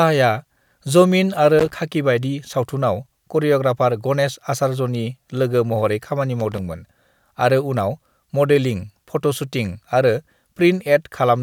"शाहआ जमीन आरो खाकीबादि सावथुनआव करिय'ग्राफार गणेश आचार्यनि लोगो महरै खामानि मावदोंमोन आरो उनाव मडेलिं, फट' शुटिं आरो प्रिन्ट एड खालामनो